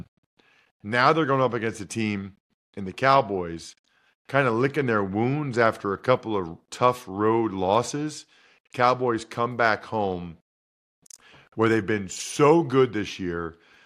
Now they're going up against a team in the Cowboys, kind of licking their wounds after a couple of tough road losses. Cowboys come back home where they've been so good this year,